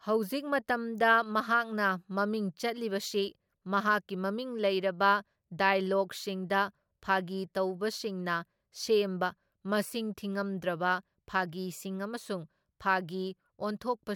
ꯍꯧꯖꯤꯛ ꯃꯇꯝꯗ ꯃꯍꯥꯛꯅ ꯃꯃꯤꯡ ꯆꯠꯂꯤꯕꯁꯤ ꯃꯍꯥꯛꯀꯤ ꯃꯃꯤꯡ ꯂꯩꯔꯕ ꯗꯥꯢꯂꯣꯒꯁꯤꯡꯗ ꯐꯥꯒꯤꯇꯧꯕꯁꯤꯡꯅ ꯁꯦꯝꯕ ꯃꯁꯤꯡ ꯊꯤꯉꯝꯗ꯭ꯔꯕ ꯐꯥꯒꯤꯁꯤꯡ ꯑꯃꯁꯨꯡ ꯐꯥꯒꯤꯑꯣꯟꯊꯣꯛꯄꯁꯤꯡ